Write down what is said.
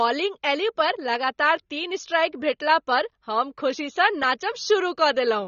Bowling एली पर लगातार तीन स्ट्राइक भेटला पर हम खुशीसँ नाचब शुरू कऽ देलहुँ।